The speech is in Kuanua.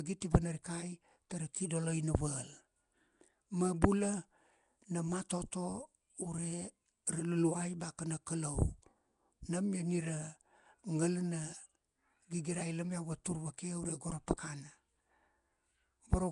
i vanarikai tara kidoloina world. Ma bula na matoto ure ra luluai ba kana kalau. Nam ni ni ra ngalana gigirailam iau vatur vake ure go ra pakana.